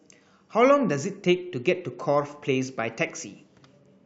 how long does it take to get to Corfe Place by taxi